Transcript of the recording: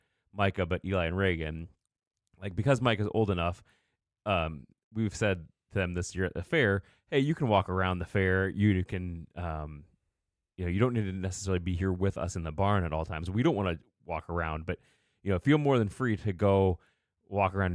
Micah but Eli and Reagan. Like because Mike is old enough, um, we've said them this year at the fair, hey, you can walk around the fair. You can, um, you know, you don't need to necessarily be here with us in the barn at all times. We don't want to walk around, but you know, feel more than free to go walk around